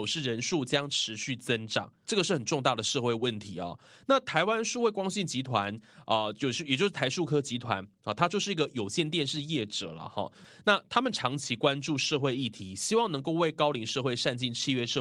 失人数将持续增长，这个是很重大的社会问题哦。那台湾数位光信集团啊，就是也就是台数科集团啊，它就是一个有线电视业者了哈。那他们长期关注社会议题，希望能够为高龄社会善尽契约社